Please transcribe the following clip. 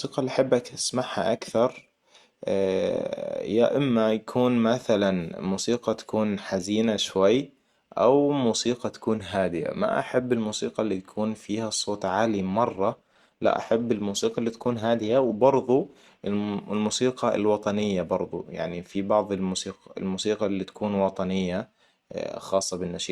اللي احبك تسمعها اكثر. يا اما يكون مثلاً موسيقى تكون حزينة شوي. او موسيقى تكون هادئة. ما احب الموسيقى اللي يكون فيها الصوت عالي مره. لا أحب الموسيقى اللي تكون هادية وبرضه الموسيقى الوطنية برضو يعني في بعض الموسيقى اللي تكون وطنية خاصة بالنشيد